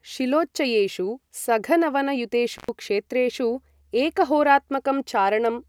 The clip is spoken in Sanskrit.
शिलोच्चयेषु, सघनवनयुतेषु क्षेत्रेषु एकहोरात्मकं चारणं